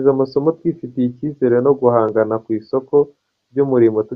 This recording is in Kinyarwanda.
amasomo twifitiye icyizere no guhangana ku isoko ry’umurimo